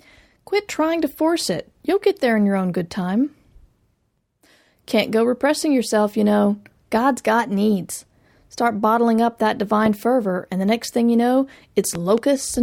Quit trying to force it. You'll get there in your own good time. Can't go repressing yourself, you know. God's got needs. Start bottling up that divine fervor, and the next thing you know, it's locusts and